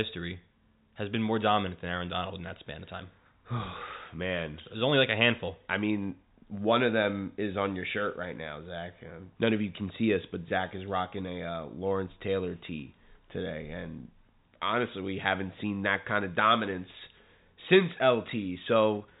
history has been more dominant than Aaron Donald in that span of time? Man, there's only like a handful. I mean, one of them is on your shirt right now, Zach. Um, none of you can see us, but Zach is rocking a uh, Lawrence Taylor tee today, and honestly, we haven't seen that kind of dominance since LT. So,